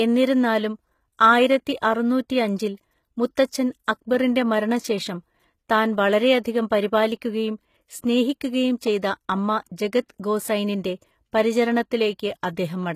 എന്നിരുന്നാലും, ആയിരത്തിഅറുന്നൂറ്റിഅഞ്ചിൽ മുത്തച്ഛൻ അക്ബറിൻ്റെ മരണശേഷം, താൻ വളരെയധികം പരിപാലിക്കുകയും സ്നേഹിക്കുകയും ചെയ്ത അമ്മ ജഗത് ഗോസൈനിൻ്റെ പരിചരണത്തിലേക്ക് അദ്ദേഹം